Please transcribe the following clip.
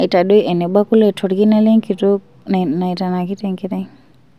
aitadoi eneba kule tolkina lenkitok naitanakita enkerai.